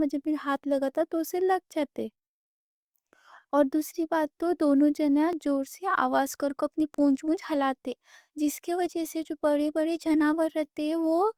جب ہاتھ لگاتا تو اسے لگ جاتے۔ اور دوسری بات، تو دونوں جانور جور سے آواز کرک اپنی پونچھ مونچھ ہلاتے، جس کے وجہ سے جو بڑے بڑے جانور رہتے وہ